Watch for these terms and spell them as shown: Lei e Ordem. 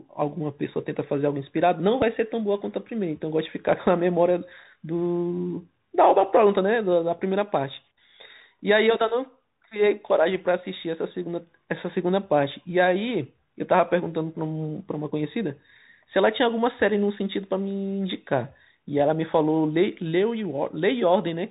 alguma pessoa tenta fazer algo inspirado, não vai ser tão boa quanto a primeira. Então eu gosto de ficar com a memória do, da obra pronta, né, da, da primeira parte. E aí eu ainda não criei coragem pra assistir essa segunda, essa segunda parte. E aí eu tava perguntando pra, um, pra uma conhecida se ela tinha alguma série num sentido pra me indicar. E ela me falou Lei, Leu e Or- Lei e Ordem, né?